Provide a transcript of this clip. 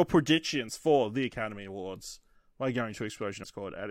predictions for the Academy Awards by going to explosion.com Discord at